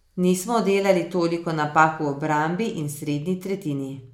Nismo delali toliko napak v obrambi in srednji tretjini.